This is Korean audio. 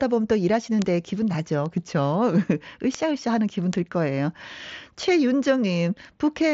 보면 또 일하시는데 기분 나죠. 그쵸? 으쌰으쌰 하는 기분 들 거예요. 최윤정님, 북해,